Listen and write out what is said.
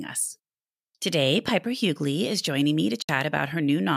us. Today, Piper Huguley is joining me to chat about her new